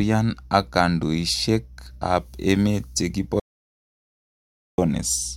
ak kandoishek ap emet chekipolet Jones